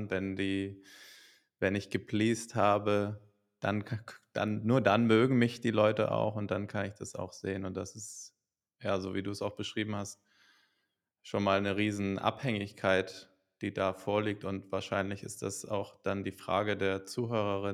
wenn die, wenn ich gepleased habe, dann, dann, nur dann mögen mich die Leute auch und dann kann ich das auch sehen. Und das ist, ja, so wie du es auch beschrieben hast, schon mal eine riesen Abhängigkeit, die da vorliegt. Und wahrscheinlich ist das auch dann die Frage der Zuhörerin,